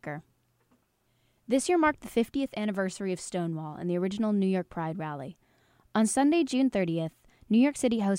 This year marked the 50th anniversary of Stonewall and the original New York Pride rally. On Sunday, June 30th, New York City